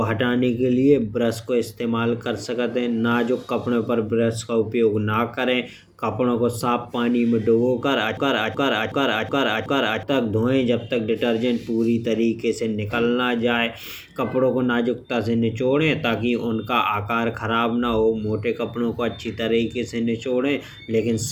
हटाने के लिए ब्रश को इस्तेमाल कर सकते है। नाजुक कपड़ोन पे ब्रश को उपयोग ना करें। कपड़ों को साफ पानी में डुबोकर अच्छी तक धोए तब तक डिटर्जेंट पूरी तरीके से निकल ना जाए कपड़ों को नाजुकता से निचोड़े। ताकि उनका आकार खराब ना हो मोटे कपड़ों को अच्छी तरीके से निचोड़े। लेकिन